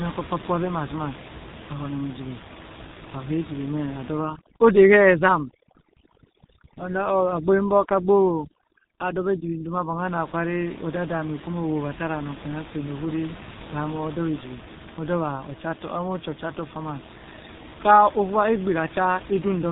kpakpa abema zima e a honong ediwi aha ediwi meh adowo odey hey ezam agbowingboka agbowo adowa ediwi duma bong aka ray odadami ko mo woha tara onong kpien angkpien ohuri da moh doway ediwi odowa ochaok, omoh ochatok saman kah owoha agbe ha cha edung do